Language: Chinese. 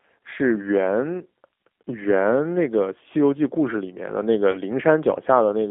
是原原那个《西游记》故事里面的那个灵山脚下的那